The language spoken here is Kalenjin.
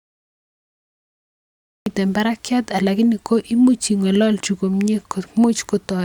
miten barakyat lakini imuch ing'ololchi komye komuch